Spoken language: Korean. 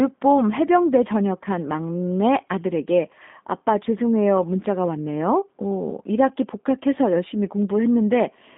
올봄 해병대 전역한 막내 아들에게 아빠 죄송해요 문자가 왔네요. 오, 1학기 복학해서 열심히 공부했는데